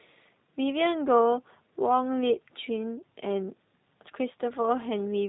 Vivien Goh Wong Lip Chin and Christopher Henry